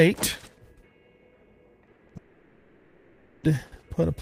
plate put a